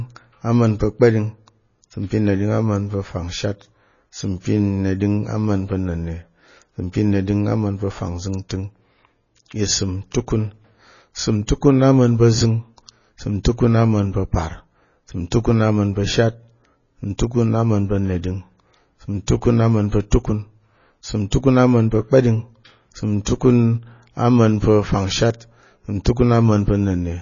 ama̱n pa̱ kpa̱ɗing, isəm pi neɗing ama̱n pa̱ fangshat, isəm pi neɗing ama̱n pa̱ na̱nne, isəm pi neɗing ama̱n pa̱ fangzəngtəng, isəm tukun, isəm tukun ama̱n pa̱ zəng, isəm tukun ama̱n pa̱ parəm, isəm tukun ama̱n pa̱ shatɗing, isəm tukun ama̱n pa̱ neɗing, isəm tukun ama̱n pa̱ tukun, isəm tukun ama̱n pa̱ kpa̱ɗing, isəm tukun ama̱n pa̱ fangshat, isəm tukun ama̱n pa̱ na̱nne,